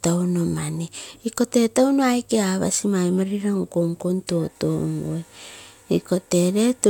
touno mani iko toun aike apasi tee